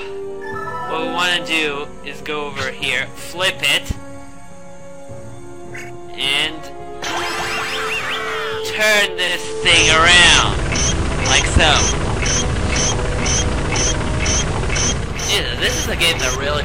what we want to do is go over here, flip it, and turn this thing around, like so. Jesus, this is a game that really